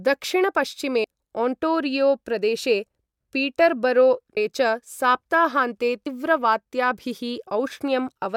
दक्षिणपश्चिमे Ontario प्रदेशे, Peterborough नगरे च सप्ताहान्ते तीव्रवात्याभिः औष्ण्यम्